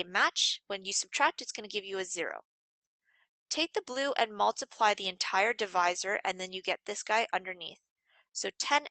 match. When you subtract, it's going to give you a 0. Take the blue and multiply the entire divisor, and then you get this guy underneath. So